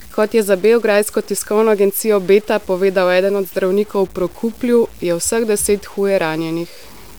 Kot je za beograjsko tiskovno agencijo Beta povedal eden od zdravnikov v Prokuplju, je vseh deset huje ranjenih.